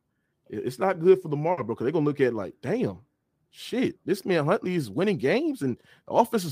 It's not good for Lamar, bro, because they're gonna look at like, damn, shit, this man Huntley is winning games and the offense is